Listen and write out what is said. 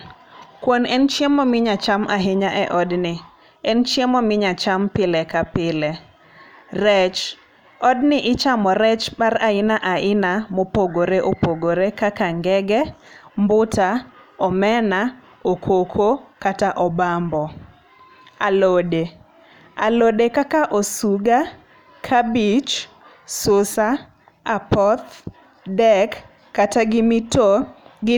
Kuon en chiemo ma inyalo cham ahinya e odni. En chiemo ma inyalo cham pile ka pile. Rech. Odni ichamo rech mar aina aina mopogore opogore kaka ngege, mbuta, omena, okoko kata obambo. Alode. Alode kaka osuga, kabich, susa, apoth, dek, kata gi mito gin